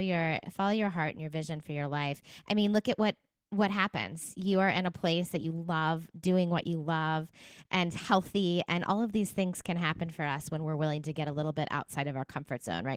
your follow your heart and your vision for your life. I mean, look at what what happens? You are in a place that you love, doing what you love, and healthy. And all of these things can happen for us when we're willing to get a little bit outside of our comfort zone, right,